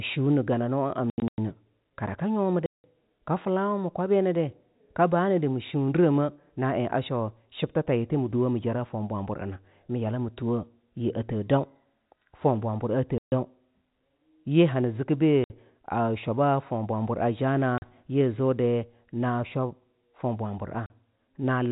shunneh gananua amninye kara kaa nyomidie kaa filawo mii kwabi nii dii kaa bani dii mii shundiremeh na en a shau shibta taye thie mii duwa mii jara foh bwabur ena mii yala mii tuwoh yeh a theh dau for bwabura theh dau yii hani zikih bii a shwaba fohbwabur ah jana yi zu dii na shwab for bwabur a na